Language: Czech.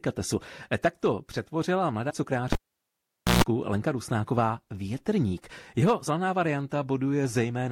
delikatesu. Tak to přetvořila mladá cukrářka místku Lenka Rusnáková Větrník. Jeho slaná varianta boduje zejména